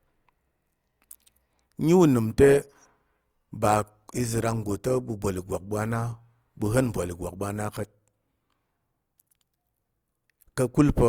nyi unəm te, ba iza̱ ranggo ɓu bol ìgwak ɓu a na ɓu gha̱n mbol ìgwak ɓu a na ka̱t. Ka̱kul pa̱